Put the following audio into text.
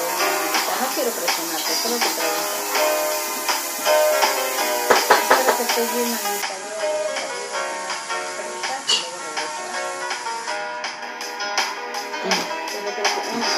ya no quiero presionarte, solo te pregunto. Espero que estés bien, manito.